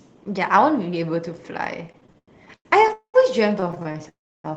ya I want to be able to fly I ever dreamt of myself